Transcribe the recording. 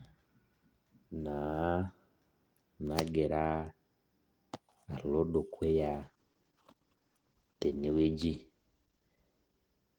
na nagira alo dukuya tenewueji